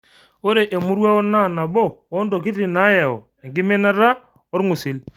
Ore emoruao naa nabo oo ntokitin naayau enkiminata olng'usil.